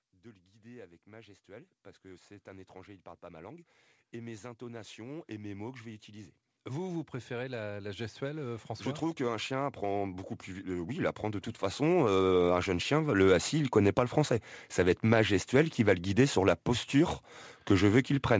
de le guider avec ma parce que c'est un étranger, il parle pas ma langue et mes intonations et mes mots que je vais utiliser. Vous, vous préférez la, la gestuelle, euh, François Je trouve qu'un chien apprend beaucoup plus... Euh, oui, il apprend de toute façon. Euh, un jeune chien, le assis, il connaît pas le français. Ça va être ma gestuelle qui va le guider sur la posture que je veux qu'il prenne,